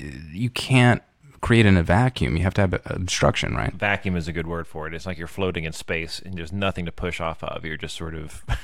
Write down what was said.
you can't create in a vacuum. You have to have obstruction, right? Vacuum is a good word for it. It's like you're floating in space and there's nothing to push off of. You're just sort of